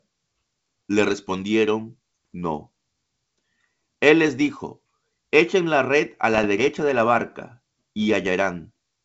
Le respondieron, no. Él les dijo, echen la red a la derecha de la barca y hallarán.